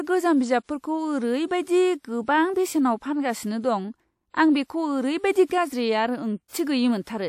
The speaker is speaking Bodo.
गोजाम बिजाबफोरखौ ओरैबायदि गोबां बेसेनाव फानगासिनो दं, आं बेखौ ओरैबादि गाज्रि आरो ओंथि गैयै मोनथारो!